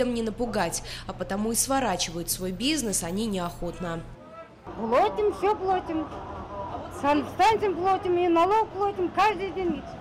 не напугать, а потому и сворачивают свой бизнес они неохотно. Платим, все платим санстанциям платим, и налог платим каждый день.